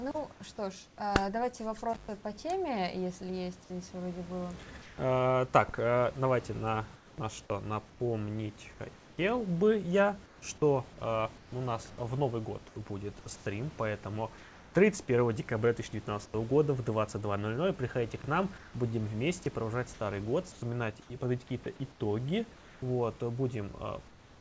Ну что ж, э, давайте вопросы по теме, если есть, здесь вроде было. Э, так, э, давайте на, на что напомнить хотел бы я, что у нас в Новый год будет стрим, поэтому 31 декабря 2019 года в 22.00 приходите к нам, будем вместе провожать старый год, вспоминать и подводить какие-то итоги, вот, будем